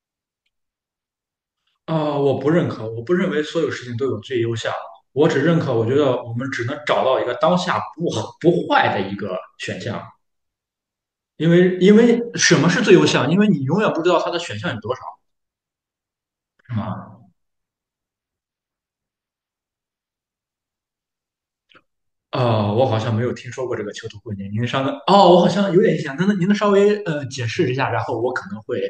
呃，我不认可，我不认为所有事情都有最优项，我只认可，我觉得我们只能找到一个当下不好不坏的一个选项，因为因为什么是最优项？因为你永远不知道它的选项有多少，是吗？呃，我好像没有听说过这个囚徒困境。您稍等，哦，我好像有点印象。那那您能稍微呃解释一下，然后我可能会